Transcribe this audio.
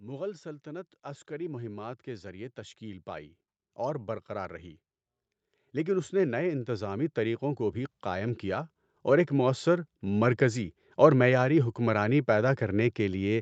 مغل سلطنت عسکری مہمات کے ذریعے تشکیل پائی اور برقرار رہی لیکن اس نے نئے انتظامی طریقوں کو بھی قائم کیا اور ایک مؤثر، مرکزی اور معیاری حکمرانی پیدا کرنے کے لیے